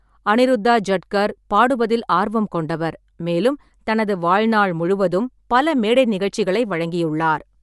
அனிருத்தா ஜட்கர் பாடுவதில் ஆர்வம் கொண்டவர், மேலும் தனது வாழ்நாள் முழுவதும் பல மேடை நிகழ்ச்சிகளை வழங்கியுள்ளார்.